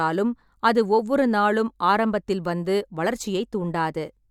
என்றாலும், அது ஒவ்வொரு நாளும் ஆரம்பத்தில் வந்து வளர்ச்சியைத் தூண்டாது.